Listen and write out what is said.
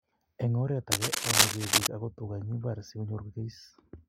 eng oret age, yonegei biik ago tuga eng imbar asigonyor kokeis